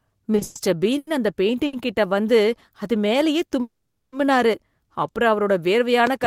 Mister Bean அந்த painting கிட்ட வந்து அதுமேலயே தும்மினாரு. அப்புறம் அவரோட வேர்வையான